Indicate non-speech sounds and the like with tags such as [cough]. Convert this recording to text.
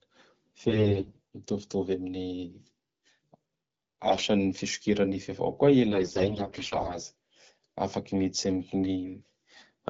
[noise] Fe [noise] mitovitovy [noise] amin'ny a a-asan'ny [noise] fisokira nify avao koa i laha izay gn'ampiasa azy. [noise] Afaky miditsy amin'ny [noise]